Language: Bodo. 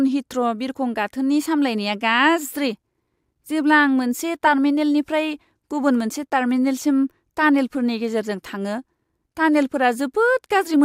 हिथ्र' बिरखं गाथोननि सामलायनाया गाज्रि। जेब्ला आं मोनसे टार्मिनेलनिफ्राय गुबुन मोनसे टार्मिनेलसिम टानेलफोरनि गेजेरजों थांङो, टानेलफोरा जोबोद गाज्रि